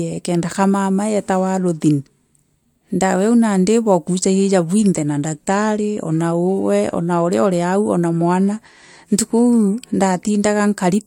kenda kamama yeetagwa aruthin ndawa iu nandi bwakucagia ja bwinthe ona na daktari ona ugwe ona uria uri au ona mwana ntuku iu ndatindaga nkari